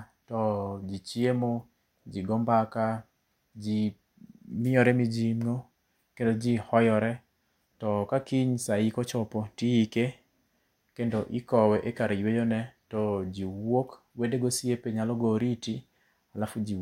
to ji chiemo, ji go mbaka, ji miyore mijing'o kendo ji hoyore. To ka kiny sa yik ochopo, to iike kendo ikowe e kar yueyone. To ji wuok, wede gosiepe nyalo goyo oriti alafu ji